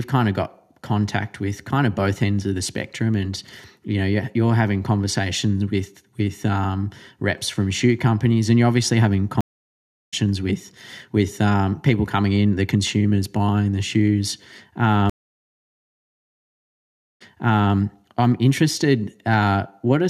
kind of got contact with kind of both ends of the spectrum and you know you're, you're having conversations with with um, reps from shoe companies, and you're obviously having conversations with with um, people coming in, the consumers buying the shoes. Um, I'm interested. Uh, what are